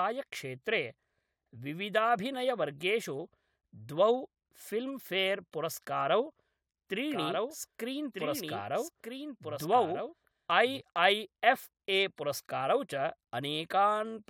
व्यवसायक्षेत्रे विविधाभिनयवर्गेषु द्वौ फिल्मफेयरपुरस्कारौ, त्रीणि स्क्रीन्पुरस्कारौ, द्वौ ऐ ऐ एफ् ए पुरस्कारौ च अनेकान्